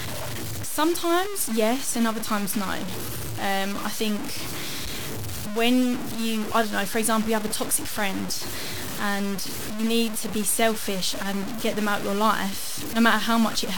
Sometimes yes, and other times no. Um, I think when you, I don't know, for example, you have a toxic friend and you need to be selfish and get them out your life, no matter how much it